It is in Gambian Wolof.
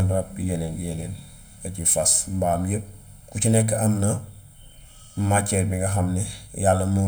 rab yeneen yeneen aki fas mbaam yépp. Ku ci nekk am na màcceer bi nga xam ne yàlla moo